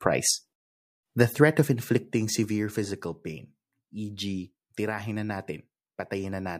price. The threat of inflicting severe physical pain, E.g., tirahin na natin, patayin na